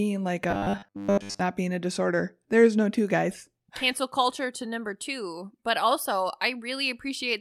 being like a no, just not being a disorder. There is no two, guys cancel culture to number two, but also I really appreciate